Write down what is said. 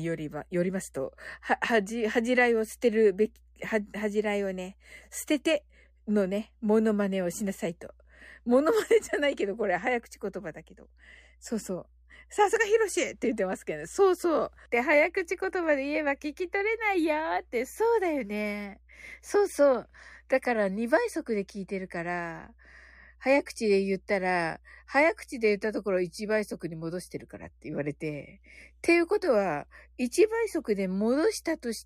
よりば、よりますと、は、恥、恥じらいを捨てるべき、は、恥じらいをね、捨ててのね、モノマネをしなさいと。モノマネじゃないけど、これ早口言葉だけど。そうそう。さすがヒロシって言ってますけど、そうそう。で、早口言葉で言えば聞き取れないよって、そうだよね。そうそう。だから2倍速で聞いてるから、早口で言ったら、早口で言ったところ1倍速に戻してるからって言われて、っていうことは、1倍速で戻したとし